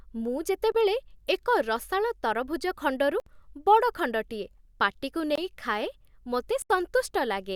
ମୁଁ ଯେତେବେଳେ ଏକ ରସାଳ ତରଭୁଜ ଖଣ୍ଡରୁ ବଡ଼ ଖଣ୍ଡଟିଏ ପାଟିକୁ ନେଇ ଖାଏ, ମୋତେ ସନ୍ତୁଷ୍ଟ ଲାଗେ।